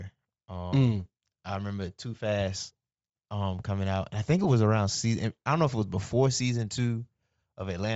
Um, mm. I remember Too Fast um, coming out, and I think it was around season. I don't know if it was before season two of Atlanta,